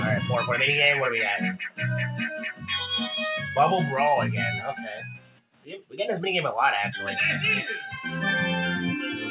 Alright, four point mini game, what do we got? Bubble Brawl again, okay we get this mini game a lot, actually.